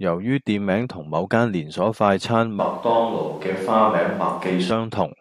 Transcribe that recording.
由於店名同某間連鎖快餐麥當勞嘅花名麥記相同